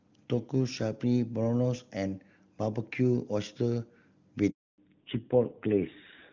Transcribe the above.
Tonkatsu Spaghetti Bolognese and Barbecued Oyster with Chipotle Glaze